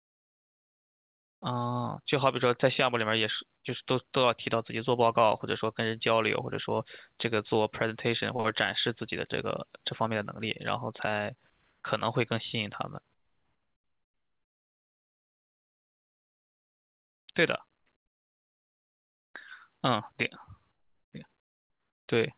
啊，就好比说在项目里面也是，就是都都要提到自己做报告，或者说跟人交流，或者说这个做 presentation 或者展示自己的这个这方面的能力，然后才可能会更吸引他们。对的，嗯，对，对，